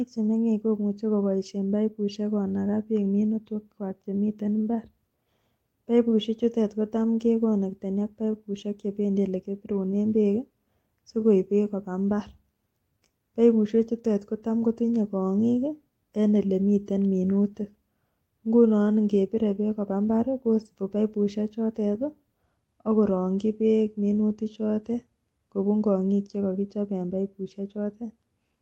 chemengech komuche koboshe baibushek konakaa beek minutik kwak chemiten imbari baibushek chutet kotam kekonekteni ak baibushek chebendii olekipirunen beek kii sikoib beek koba imbar, baibushek chutet kotam kotinye kongiki en olemiten minutik, ngunon ikepire beek koba imbar kosibi baibushek chutet tii akorongi beek minutik chotet kobun kongiki chekokichob en baibushek chotet.